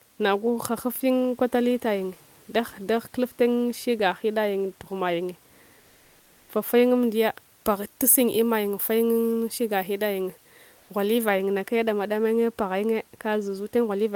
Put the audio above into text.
nagu ghuvyun kwatalitayun dah dah kuluftayung shiga ghidayung nda dughungayun fa funyung amdiya panstusyung imsyung vafayung shigayung ghidayun ghwelvayung nakaya damadamayung paghayung kazazul ayum ghwalwsyung